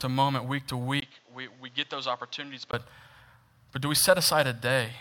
to moment, week to week, we, we get those opportunities, but, but do we set aside a day?